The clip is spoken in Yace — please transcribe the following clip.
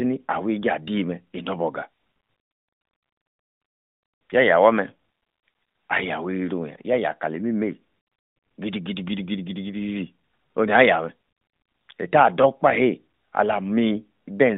aweije adiyi-meh inor-borga yayah-wah-meh ah-yah wei reiruah-yah, tah-yah kali-imimeyi gidi-gidi gidi-gidi-gidi-gidi-gidi, onu-nia-yah-meh etah dor-okpahei alami-ibenze,